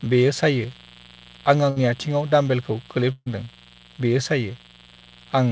बेयो सायो। आं आंनि आथिंआव डाम्बेलखौ खोलैफ्लांदों, बेयो सायो। आं